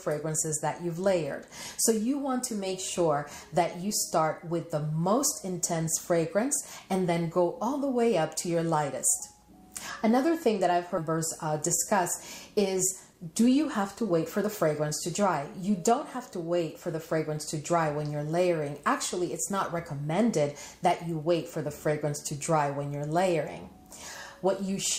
fragrances that you've layered. So you want to make sure that you start with the most intense fragrance and then go all the way up to your lightest. Another thing that I've heard members uh, discuss is do you have to wait for the fragrance to dry? You don't have to wait for the fragrance to dry when you're layering. Actually, it's not recommended that you wait for the fragrance to dry when you're layering. What you should